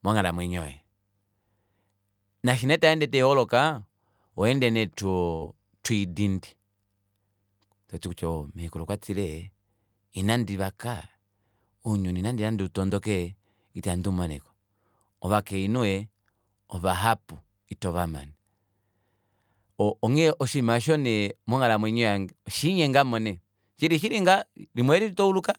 Monghalamwenyo yoye naashi nee tayeende taiholoka ohoende nee too toididi toti kutya oo mekulu okwati ee inandivaka ounyuni nande nanduu tondoke ota nduumaneko ovakainhu ee ovahapu itovamane onghee oshiima aasho nee monghalamwenyo yange oshiinyengahmo nee shilishili ngaa imwe weitauluka